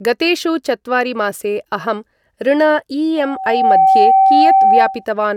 गतेषु चत्वारि मासे अहं ऋण ई.एम्.ऐ. मध्ये कियत् व्यापितवान्?